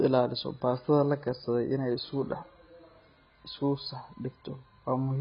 ilaaliso basbasta la karsaday in ay isugu sax degto, waa